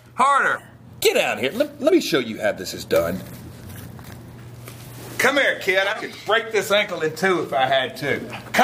Harder. Get out here. Let, let me show you how this is done. Come here, kid. I could break this ankle in two if I had to. Come